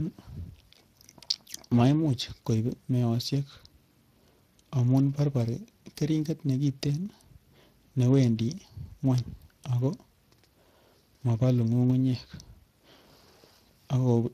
maimuch koib meosiek amun borbori keringet nekiten newendi ngwony ago mobolu ngungunyek ago